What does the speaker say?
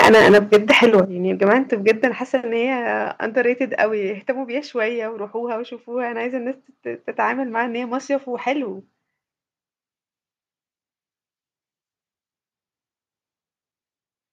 انا انا بجد حلوة يعني يا جماعة انتوا بجد انا حاسة ان هي اندر ريتد قوي اهتموا بيها شوية وروحوها وشوفوها انا عايزة الناس تت- تتعامل معاها ان هي مصيف وحلو